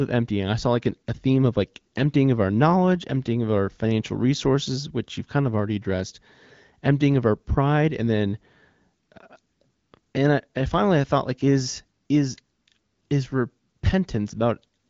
of emptying, I saw like an, a theme of like emptying of our knowledge, emptying of our financial resources, which you've kind of already addressed, emptying of our pride, and then, uh, and I, finally I thought like is is is repentance about